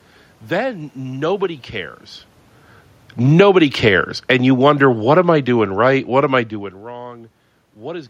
Then nobody cares. Nobody cares. And you wonder, what am I doing right? What am I doing wrong? What is